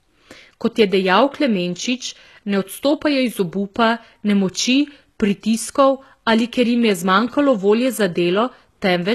Kot je dejal Klemenčič, ne odstopajo iz obupa, nemoči, pritiskov ali ker jim je zmanjkalo volje za delo, temveč